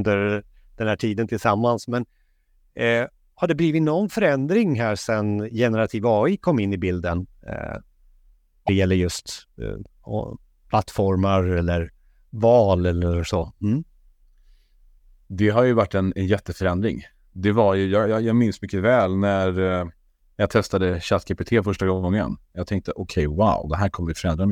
under den här tiden tillsammans. Men eh, har det blivit någon förändring här sedan generativ AI kom in i bilden? Eh, det gäller just eh, plattformar eller val eller så? Mm. Det har ju varit en, en jätteförändring. Det var ju, jag, jag minns mycket väl när eh, jag testade ChatGPT första gången. Jag tänkte okej, okay, wow, det här kommer att förändra